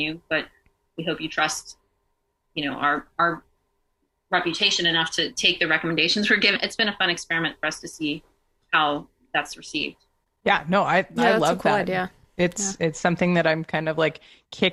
you, but we hope you trust, you know, our our reputation enough to take the recommendations we're giving it's been a fun experiment for us to see how that's received. Yeah, no, I yeah, I love cool that idea. It's yeah. it's something that I'm kind of like